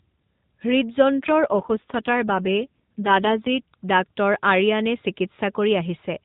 হৃদযন্ত্ৰৰ অসুস্থতাৰ বাবে দাদাজীক ডাঃ আৰিয়ানে চিকিৎসা কৰি আহিছে।